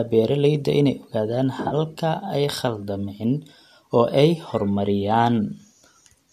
beeralayda inay ogaadaan halka ay khaldameen oo ay horumariyaan.